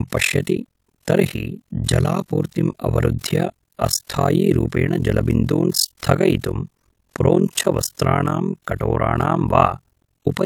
पश्यति तर्हि जलापूर्तिम् अवरुद्ध्य अस्थायीरूपेण जलबिन्दून् स्थगयितुं प्रोञ्छवस्त्राणां कटोराणां वा